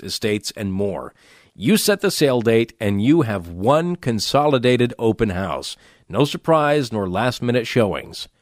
estates, and more. You set the sale date and you have one consolidated open house. No surprise nor last minute showings.